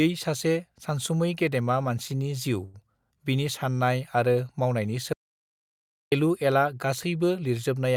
सासे सानसुमै गेदेमा मानसिनि जिउ बिनि साननाय आरो मावनायनि एलु एला गासैबो लिरजोबनाया